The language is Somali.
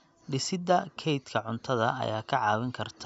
Dhisida kaydka cuntada ayaa kaa caawin karta